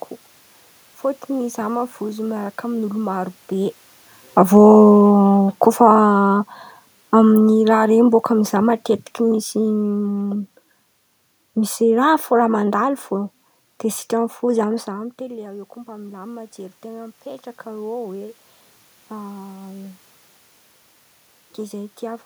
Fôtony za mavozo miaraka amin’olo maro be. Avô koa fa amin’ny raha ren̈y za matetiky misy misy raha fo, raha mandalo fo. De sitrany fo za mizaha amy tele. Eo koa mba milamin̈y jerin-ten̈a mipetraka eo hoe, de zen̈y tiavoko